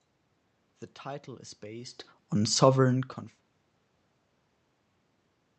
The title is based on sovereign conferment by the state government.